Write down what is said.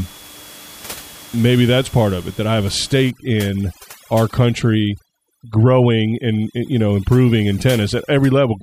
maybe that's part of it that I have a stake in our country growing and you know improving in tennis at every level,